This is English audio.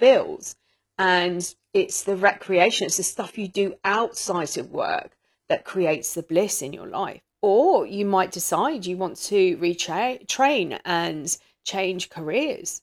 bills, and it's the recreation, it's the stuff you do outside of work that creates the bliss in your life. Or you might decide you want to retrain and change careers.